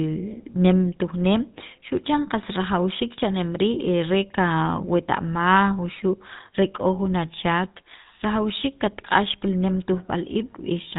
nem tujneem xu' chan qas rajwxiik cha'nem rii' re ka weta'maj wuxu' k'o jun achaak rajawxiik katk'ax pi li nem tujb'al iib' kib'ix